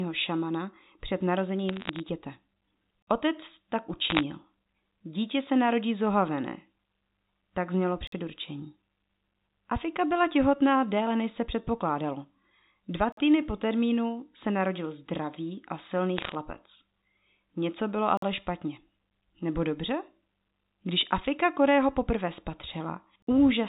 šamana před narozením dítěte. Otec tak učinil. Dítě se narodí zohavené. Tak znělo předurčení. Afika byla těhotná déle, než se předpokládalo. Dva týdny po termínu se narodil zdravý a silný chlapec. Něco bylo ale špatně. Nebo dobře? Když Afika Korého poprvé spatřila, úžasem